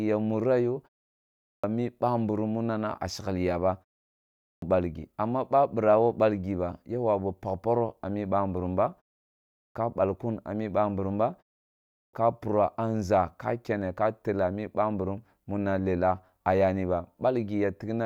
ya mura yoh mi babirim munana ah shelli ya ba, balgi, amma ba bira woh balgiba ya wawupak poroh ah mi babirimba, ka balkum ah mi babirmba, ka poroh ah nzha ka keneh ka tellah ah mi babirim muna lelah ah yaniba balgi ya tikna